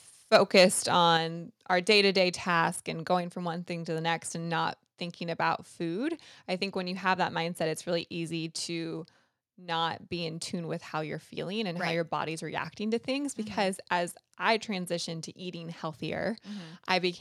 focused on our day to day task and going from one thing to the next and not thinking about food. I think when you have that mindset, it's really easy to not be in tune with how you're feeling and right. how your body's reacting to things mm-hmm. because mm-hmm. as I transitioned to eating healthier, mm-hmm. I